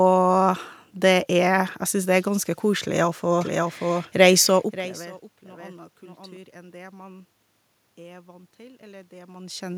Og det er jeg synes det er ganske koselig å få reise og oppleve noe anna kultur enn det man er vant til, eller det man kjenner